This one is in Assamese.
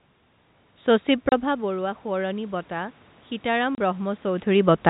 শশীপ্ৰভা বৰুৱা সোঁৱৰণী বঁটা সীতাৰাম ব্ৰহ্মচৌধুৰী বঁটা